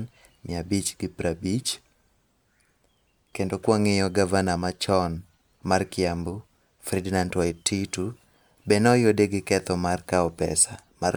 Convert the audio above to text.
miya abich gi piero abich. Kendo kwang'iyo gavana machon mar Kiambu, Ferdinand Waititu bende ne oyude gi ketho mar kawo pesa mar